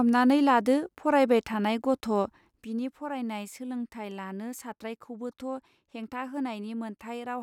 हमनानै लादो फरायबाय थानाय गथ' बिनि फरायनाय सोलोंथाय लानो सात्रायखौबोथ' हेंथा होनायनि मोनथाय